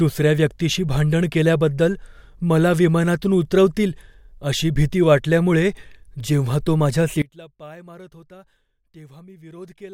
दुसर्या व्यक्तीशी भांडण केल्याबद्दल मला विमानातून उतरवतील अशी भीती वाटल्यामुळे जेव्हा तो माझ्या सीटला पाय मारत होता तेव्हा मी विरोध केला